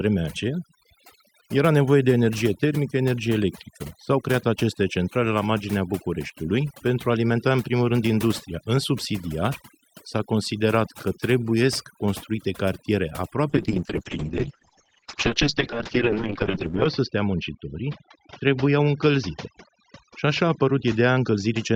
vremea aceea, era nevoie de energie termică, energie electrică. S-au creat aceste centrale la marginea Bucureștiului pentru a alimenta în primul rând industria. În subsidiar, uh, s-a considerat că trebuie construite cartiere aproape de întreprinderi și aceste cartiere noi în care trebuiau să stea muncitorii trebuiau încălzite. Și așa a apărut ideea încălzirii